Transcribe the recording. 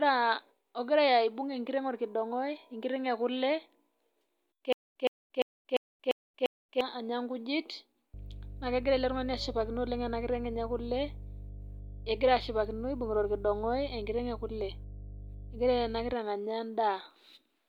ogira aibung'u enkiteng' olkidong'ai. Nkiteng' o kulee , anyaa nkujiit. Naa kegiraa ele iltung'ani ashipakino oleng ana nkiteng' enye o kulee. Egira ashipakino abung'ita olkidong'oi enkiteng' o kulee. Egira ana nkiteng anyaa endaa.